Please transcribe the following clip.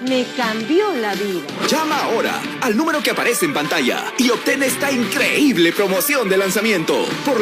me cambió la vida. Llama ahora al número que aparece en pantalla y obtén esta increíble promoción de lanzamiento. Por